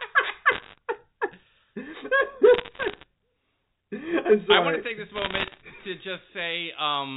I want to take this moment to just say, um,